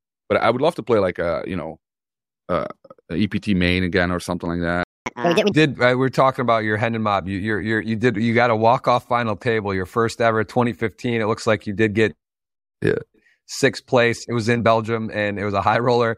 But I would love to play like a uh, you know uh, EPT main again or something like that. Uh, we did. We did. Uh, we were talking about your Hendon Mob. You you are you did. You got a walk off final table. Your first ever 2015. It looks like you did get. Yeah sixth place. It was in Belgium and it was a high roller